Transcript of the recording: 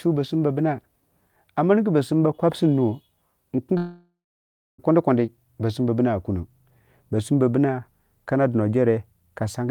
chuba simba buna a mirgu basimba kwap sir nuwoo nkinga kundi kundi basinba bina a kunon basimba binna kana dono jore ka sangi